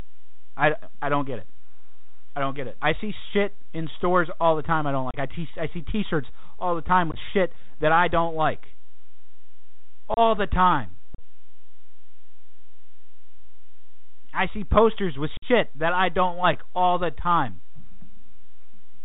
I, I don't get it. I don't get it. I see shit in stores all the time I don't like. I, I see t shirts all the time with shit that I don't like. All the time. I see posters with shit that I don't like all the time.